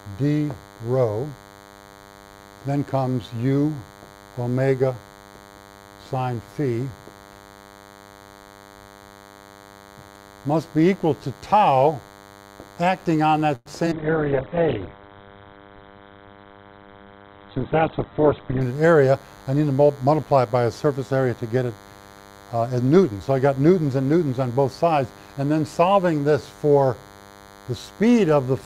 d rho then comes u omega sine phi must be equal to tau acting on that same area A. Since that's a force per unit area, I need to multiply it by a surface area to get it uh, in newtons. So I got newtons and newtons on both sides, and then solving this for the speed of the